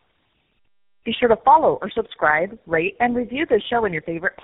Be sure to follow or subscribe, rate, and review this show in your favorite